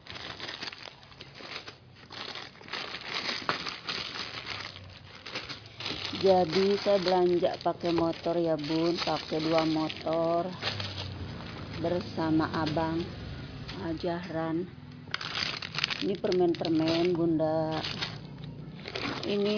jadi saya belanja pakai motor ya bun pakai dua motor bersama abang Ajaran. ini permen-permen bunda ini